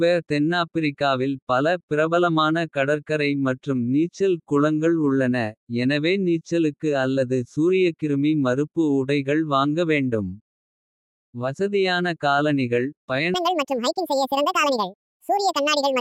தென்னாப்பிரிக்காவில். பல பிரபலமான கடற்கரை மற்றும் நீச்சல் குளங்கள் உள்ளன. எனவே நீச்சலுக்கு அல்லது சூரியக்கிருமி. மறுப்பு உடைகள் வாங்க வேண்டும். வசதியான காலணிகள் பயணங்கள் மற்றும். ஹைக்கிங் செய்ய சிறந்த காலணிகள். சூரிய கண்ணாடிகள்